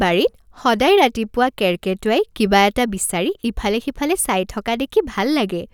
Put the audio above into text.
বাৰীত সদায় ৰাতিপুৱা কেৰ্কেটুৱাই কিবা এটা বিচাৰি ইফালে সিফালে চাই থকা দেখি ভাল লাগে।